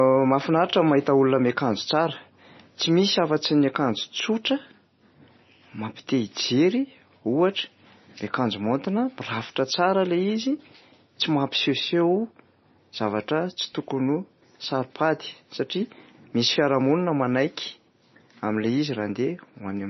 Mahafinaritra ny mahita olona miakanjo tsara. Tsy misy afa-tsy ny ankanjo tsotra, mampite hijery ohatra ny ankanjo maontina, mirafitra tsara lay izy, tsy mampisehoseho zavatra tsy tokony ho saro-pady satria misy fiarahamonina manaiky am'ilay izy raha andeha ho any